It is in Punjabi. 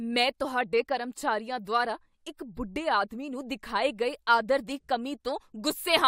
ਮੈਂ ਤੁਹਾਡੇ ਕਰਮਚਾਰੀਆਂ ਦੁਆਰਾ ਇੱਕ ਬੁੱਢੇ ਆਦਮੀ ਨੂੰ ਦਿਖਾਏ ਗਏ ਆਦਰ ਦੀ ਕਮੀ ਤੋਂ ਗੁੱਸੇ